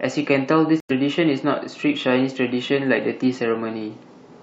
as you can tell this tradition is not A strict Chinese tradition like the tea ceremony